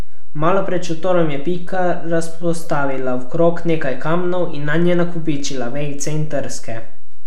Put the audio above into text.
Malo pred šotorom je Pika razpostavila v krog nekaj kamnov in nanje nakopičila vejice in trske.